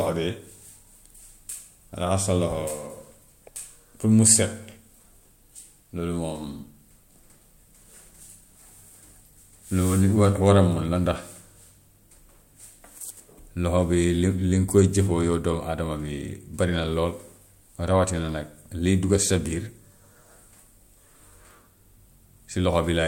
loxo de, raxas sa loxo pour mu set loolu moom lu nit war war a mun la ndax loxo bi li li nga koy jëfoo yow doomu adama bi bari na lool, rawatina nag luy dugga si sa biir si loxo bi lay